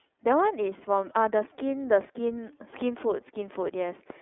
that one is from uh the skin the skin Skinfood Skinfood yes